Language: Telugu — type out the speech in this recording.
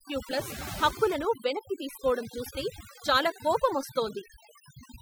ప్లస్ హక్కులను వెనక్కి తీసుకోవడం చూస్తే చాలా కోపమొస్తోంది.